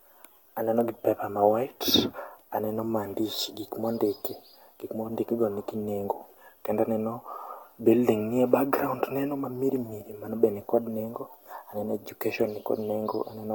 aneno paper ma white, aneno maandishi gik mondiki, gik mondiki go nigi nego. Kendo aneno building ni e background neno ma mirimiri mano be nikod nengo. Aneno education ni kod nengo,